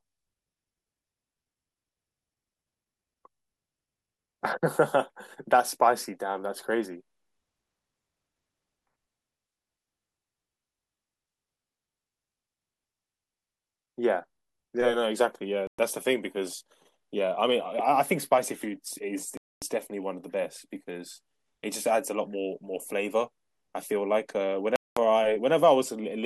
That's spicy. Damn, that's crazy. Yeah. Yeah, no, exactly. Yeah, that's the thing because, yeah, I mean, I, I think spicy foods is is definitely one of the best because it just adds a lot more more flavor. I feel like uh, whenever I whenever I was a li-